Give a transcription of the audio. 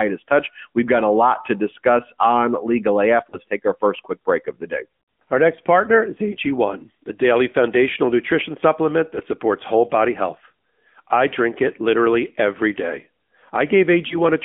MeidasTouch. We've got a lot to discuss on Legal AF. Let's take our first quick break of the day. Our next partner is AG1, the daily foundational nutrition supplement that supports whole body health. I drink it literally every day. I gave AG1 a